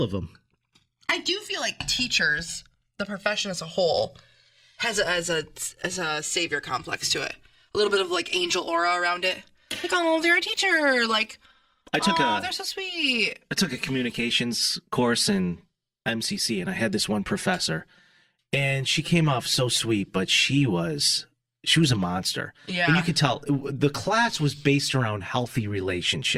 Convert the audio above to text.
of them. I do feel like teachers, the profession as a whole, has a, as a as a savior complex to it. A little bit of like angel aura around it like, oh, they're a teacher. Like, I took oh, a. They're so sweet. I took a communications course in MCC, and I had this one professor, and she came off so sweet, but she was she was a monster. Yeah. And you could tell the class was based around healthy relationships.